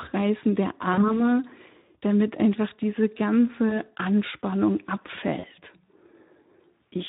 Hochreißen der Arme, damit einfach diese ganze Anspannung abfällt. Ich